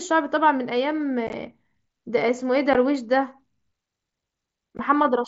للشعب طبعا من ايام ده اسمه ايه درويش ده محمد